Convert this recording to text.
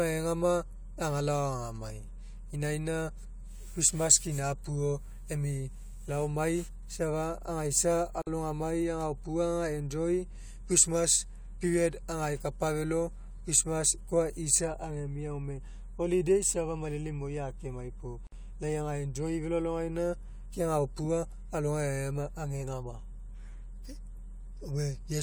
agegama agalao agamai inaina christmas kina puo emi laomai safa agaisa alogamai agaopua aga'enjoy christmas period agakapa felo christmas koa isa agemia gone holiday safa malele imoi akemai puo lai aga'enjoy felo alogaina ke agaopua alomai agegama gone